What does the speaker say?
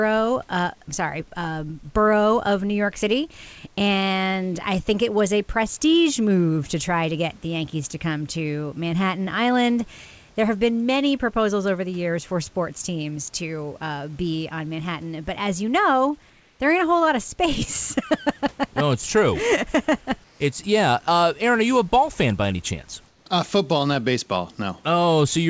Bureau, uh, sorry, um, borough of New York City. And I think it was a prestige move to try to get the Yankees to come to Manhattan Island. There have been many proposals over the years for sports teams to uh, be on Manhattan. But as you know, there ain't a whole lot of space. no, it's true. It's yeah. Uh, Aaron, are you a ball fan by any chance? Uh, football, not baseball. No. Oh, so you